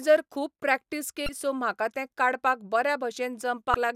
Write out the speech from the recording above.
जर खूब प्रॅक्टीस केली सो म्हाका तें काडपाक बऱ्या भशेन जमपाक लागलां.